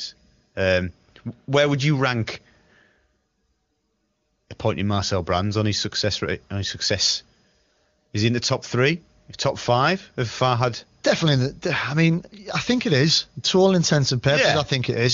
Um, where would you rank appointing Marcel Brands on his success rate? On his success, is he in the top three, top five of Farhad? Definitely. The, I mean, I think it is. To all intents and purposes, yeah. I think it is,